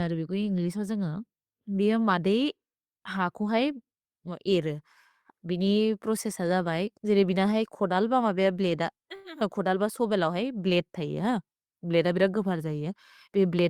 बिकु इन्गिलिस् ब जन्गन्। भिअ मदे हा कु है एर्। भिनि प्रोसेस द बै। जेरे बिन है कोदल् ब मबिअ ब्लदेअ। कोदल् ब सोबेल् हौ है ब्लदे थैअ। भ्लदेअ बिर गफर् जैअ। पे ब्लदे